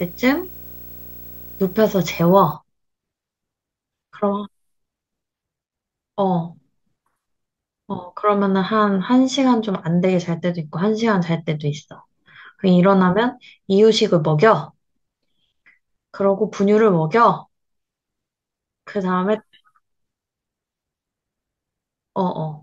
때쯤 눕혀서 재워. 그럼 어, 어, 그러면은 한 1시간 좀 안 되게 잘 때도 있고 1시간 잘 때도 있어. 그럼 일어나면 이유식을 먹여. 그러고 분유를 먹여. 그 다음에, 어어.